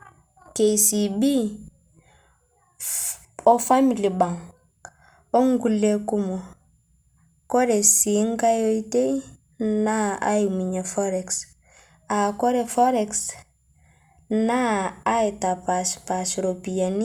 , KCB oo family bank onkulie kumoo Kore sii ng'ai oitei naa aimunye forex akore forex naa aitapashpaash ropiyani